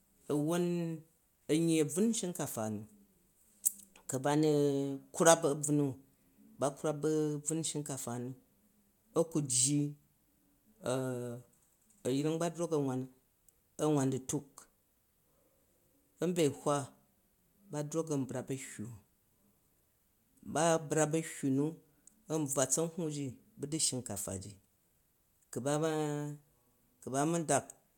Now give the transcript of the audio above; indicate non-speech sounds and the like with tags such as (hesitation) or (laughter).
Wwon an yyi a̱ bvung she kafa nu, (noise) ku̱ ba ni e krwap a̱ bvum nu, ba krwap a̱bvum shingafa nu, a̱ ku̱ jyi (hesitation) a̱yring ba drok an wan du̱tuk, a̱benhwa ba drok an brap a̱hyyu. Ba brap a̱hyyu nu, an bvwa tsa̱nhwu ji bu̱ du̱ shinkafa ji ku̱ bare, ku ba mandak